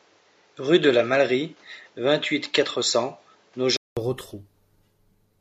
Rue de la Mâlerie, vingt-huit, quatre cents Nogent-le-Rotrou